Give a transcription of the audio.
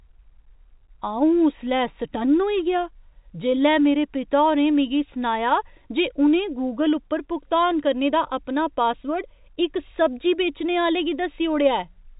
अंऊ उसलै सटन्न होई गेआ जेल्लै मेरे पिता होरें मिगी सनाया जे उ'नें गूगल उप्पर भुगतान करने दा अपना पासवर्ड इक सब्जी बेचने आह्‌ले गी दस्सी ओड़ेआ ऐ ।